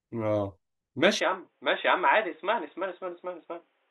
اه ماشي يا عم ماشي يا عم عادي اسمعني اسمعني اسمعني اسمعني اسمعني